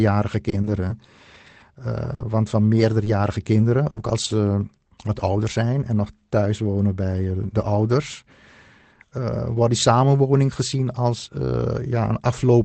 meerderjarige kinderen. Eh, want van meerderjarige kinderen, ook als ze wat ouder zijn en nog thuis wonen bij de ouders, eh, wordt die samenwoning gezien als eh, ja, een